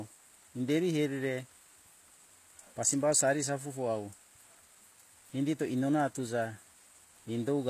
inderi herire pasimbau sari sau fufu awo indito inono atuzu indoga